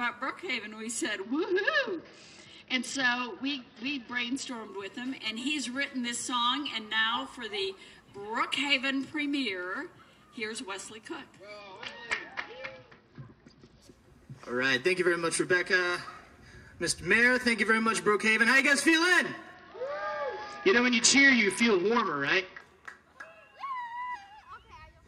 about Brookhaven. We said, woohoo! And so we, we brainstormed with him, and he's written this song. And now, for the Brookhaven premiere, here's Wesley Cook. Well, all right. Thank you very much, Rebecca. Mr. Mayor, thank you very much, Brookhaven. How you guys feeling? You know, when you cheer, you feel warmer, right?